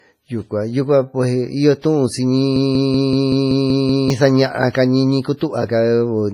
i yo cuba kuvi y yo coyo tuú ñisa ñaa cany o ñy cutuva ñy